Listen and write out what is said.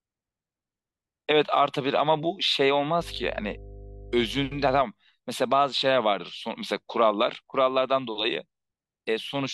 Evet artabilir ama bu şey olmaz ki. Hani özünde tamam. Mesela bazı şeyler vardır. Son, mesela kurallar. Kurallardan dolayı e, sonuçlar